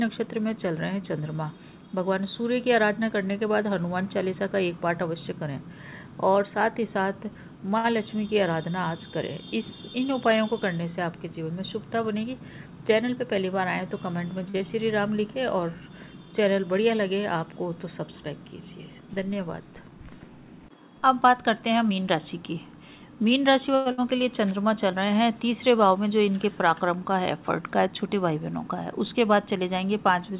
नक्षत्र में चल रहे हैं चंद्रमा भगवान सूर्य की आराधना करने के बाद हनुमान चालीसा का एक पाठ अवश्य करें और साथ ही साथ माँ लक्ष्मी की आराधना आज करें इस इन उपायों को करने से आपके जीवन में शुभता बनेगी चैनल पर पहली बार आए तो कमेंट में जय श्री राम लिखें और चैनल बढ़िया लगे आपको तो सब्सक्राइब कीजिए धन्यवाद अब बात करते हैं मीन राशि की मीन राशि वालों के लिए चंद्रमा चल रहे हैं तीसरे भाव में जो इनके पराक्रम का है एफर्ट का है छोटे भाई बहनों का है उसके बाद चले जाएंगे पाँच